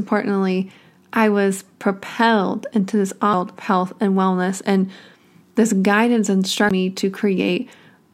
importantly, I was propelled into this online world of health and wellness. And this guidance and structure me to create